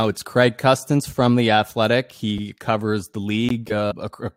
It's Craig Custance from The Athletic. He covers the league uh, ac-